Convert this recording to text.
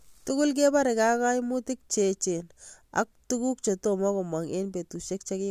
Tugul kebareke ak kaimutik che echen ak tuguk che tomo komangu eng betusiek